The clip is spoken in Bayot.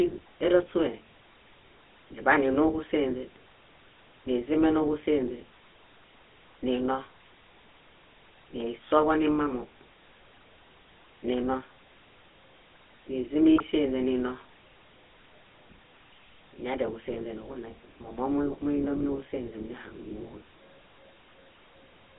źíñasileraśue, źíḃaninoġusenźe, nízimenoġusenźe, nino, nisuoġo nimamo, nino, nizimẽ ísenźe nino, ñádiaġusenźe nuġuɭaĩ. Momomuindomi níġusenźe nuñahaŋu númuhuy.